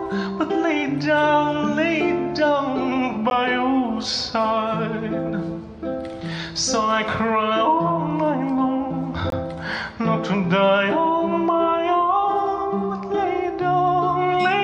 but lay down. So I cry all night long, not to die on my own. Lay down,